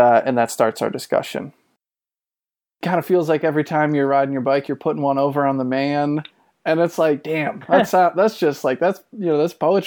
uh, and that starts our discussion. Kind of feels like every time you're riding your bike, you're putting one over on the man and it's like damn that's not, that's just like that's you know that's poetry